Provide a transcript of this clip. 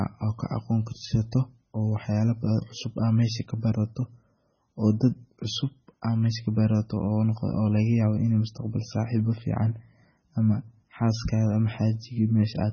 ka aqon .korarsato waxyabo badan cusub ka barato dad cusub aa mesha kabarato, oo lagayabo ina mustaqtabal saxibo fican ama xaskada ama xajikada